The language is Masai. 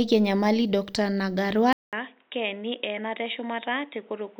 enyamali Dokta Nagarwala keni enata eshumata te